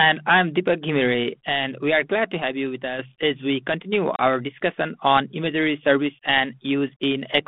And I'm Deepak Ghimire, and we are glad to have you with us as we continue our discussion on imagery service and use in X